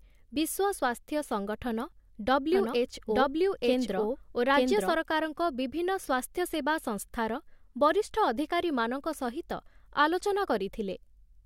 ବିଶ୍ୱ ସ୍ୱାସ୍ଥ୍ୟ ସଂଗଠନ ଡବ୍ଲ୍ୟୁ.ଏଚ୍‌.ଓ., କେନ୍ଦ୍ର ଓ ରାଜ୍ୟ ସରକାରଙ୍କ ବିଭିନ୍ନ ସ୍ୱାସ୍ଥ୍ୟସେବା ସଂସ୍ଥାର ବରିଷ୍ଠ ଅଧିକାରୀମାନଙ୍କ ସହିତ ଆଲୋଚନା କରିଥିଲେ ।